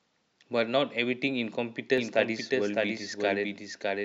but not everything in computer studies will be discarded